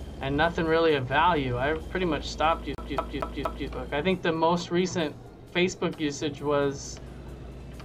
and nothing really of value, I pretty much stopped using Facebook. I think the most recent Facebook usage was,